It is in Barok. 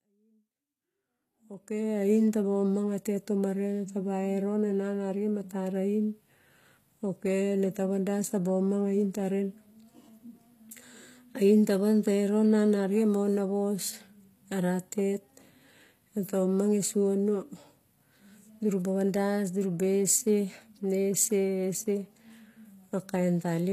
oin aka oin taba amanang a tet tomare, taba eron anan malara amanang a tet tomare, taba eron anan matara oin, ok reta vadas retaba amanang oin taren, oin tavan te ronanan maonvaos, ara let, ese ese, akain tailien